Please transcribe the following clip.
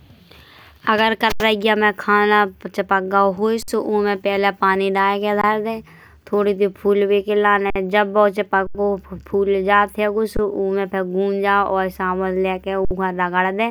अगर करहाँया मा खाना चिपक गाओ होए। सो उमे पहिले पानी डाल के धार दे थोड़ी देर फूलवे के लाने। जब वो चिपको फूल जात हैगो। सो उमे से गूँजा और साबुन लाइके उका रगड़ दे।